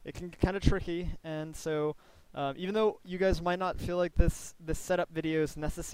it can get kind of tricky. And so um, even though you guys might not feel like this, this setup video is necessary,